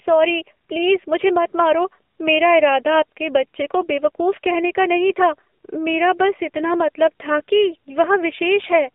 Sorry, please मुझे मत मारो। मेरा इरादा आपके बच्चे को बेवकूफ़ कहने का नहीं था। मेरा बस इतना मतलब था कि वह विशेष है।